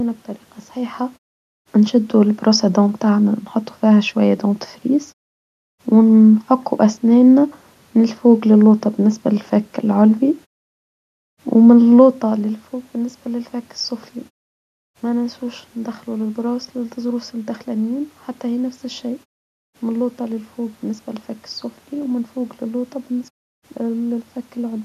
بطريقة صحيحة، نشدوا البروسة دونتا عنا، نحطوا فيها شوية دونت فريس، ونحكوا أسنانا من الفوق للوطة بالنسبة للفك العلوي، ومن اللوطة للفوق بالنسبة للفك السفلي، ما ننسوش ندخلوا البروسة للتزروس الدخلمين، حتى هي نفس الشيء، من اللوطة للفوق بالنسبة للفك السفلي، ومن الفوق للوطة بالنسبة للفك العلوي.